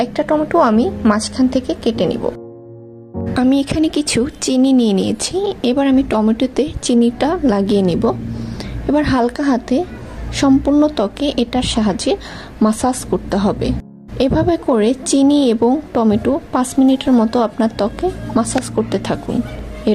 একটা টমেটো আমি মাঝখান থেকে কেটে নিব আমি এখানে কিছু চিনি নিয়ে নিয়েছি এবার আমি টমেটোতে চিনিটা লাগিয়ে নিব এবার হালকা হাতে সম্পূর্ণ ত্বকে এটার সাহায্যে মাসাজ করতে হবে এভাবে করে চিনি এবং টমেটো পাঁচ মিনিটের মতো আপনার ত্বকে মাসাজ করতে থাকুন এর